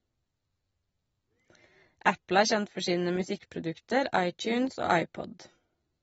Apple er kjent for sine musikkprodukter iTunes og iPod.